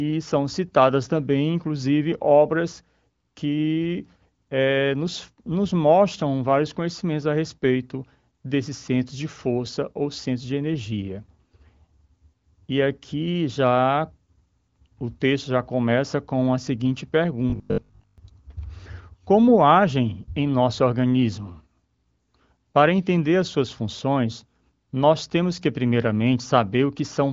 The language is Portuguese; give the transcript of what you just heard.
E são citadas também, inclusive, obras que é, nos, nos mostram vários conhecimentos a respeito desses centros de força ou centros de energia. E aqui já o texto já começa com a seguinte pergunta: Como agem em nosso organismo? Para entender as suas funções, nós temos que primeiramente saber o que são